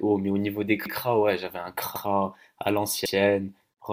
O, mais au niveau des cras, ouais, j'avais un cra à l'ancienne,